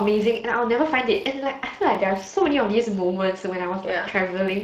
amazing and I will never find it and like I feel like there are so many of these moments when I was like travelling